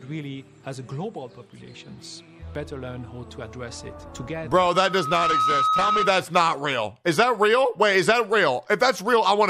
really, as a global populations, better learn how to address it together. Bro, that does not exist. Tell me that's not real. Is that real? Wait, is that real? If that's real, I want